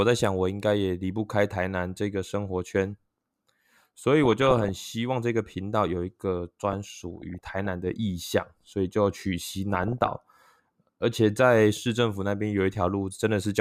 在想，我应该也离不开台南这个生活圈，所以我就很希望这个频道有一个专属于台南的意向，所以就取其南岛，而且在市政府那边有一条路，真的是叫